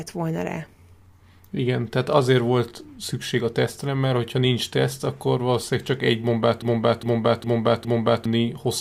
lett volna rá. Igen, tehát azért volt szükség a tesztre, mert hogyha nincs teszt, akkor valószínűleg csak egy bombát ledobni hosszabb